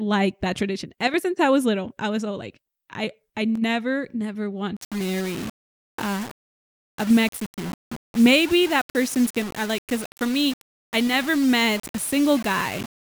liked that tradition. Ever since I was little, I was all like, I I never never want to marry uh, a Mexican. Maybe that person's gonna I like because for me, I never met a single guy